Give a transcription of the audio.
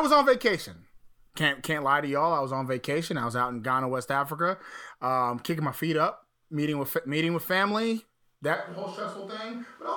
was on vacation. Can't can't lie to y'all. I was on vacation. I was out in Ghana, West Africa, um, kicking my feet up, meeting with meeting with family, that whole stressful thing, but